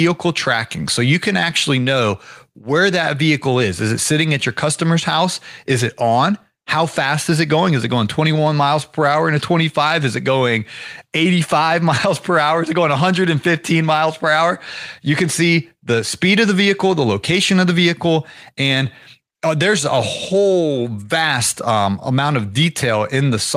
vehicle tracking. So you can actually know where that vehicle is. Is it sitting at your customer's house? Is it on? How fast is it going? Is it going 21 miles per hour a 25? Is it going 85 miles per hour? Is it going 115 miles per hour? You can see the speed of the vehicle, the location of the vehicle, and uh, there's a whole vast um, amount of detail in the